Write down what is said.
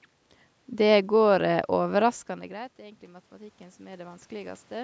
Det går overraskende greit, det er egentlig matematikken som er det vanskeligste.